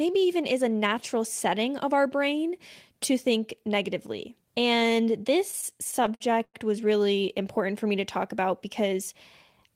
maybe even is a natural setting of our brain to think negatively. And this subject was really important for me to talk about because,